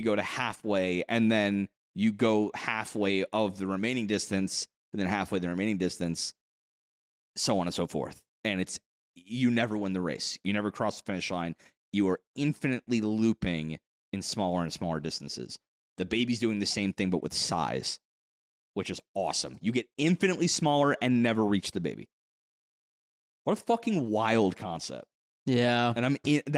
go to halfway and then you go halfway of the remaining distance and then halfway the remaining distance so on and so forth. And it's you never win the race. You never cross the finish line. You are infinitely looping in smaller and smaller distances. The baby's doing the same thing, but with size, which is awesome. You get infinitely smaller and never reach the baby. What a fucking wild concept. Yeah. And I'm in,